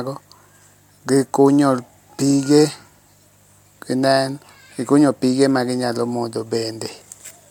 gi kunyo pige, kenen gikunyo pige maginyalo modho bende.